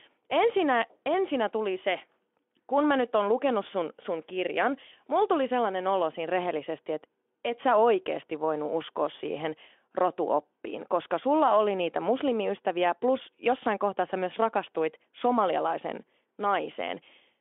Ensinä, ensinä tuli se, kun mä nyt on lukenut sun, sun kirjan, mulla tuli sellainen olo siinä rehellisesti, että et sä oikeasti voinut uskoa siihen rotuoppiin, koska sulla oli niitä muslimiystäviä, plus jossain kohtaa sä myös rakastuit somalialaisen naiseen.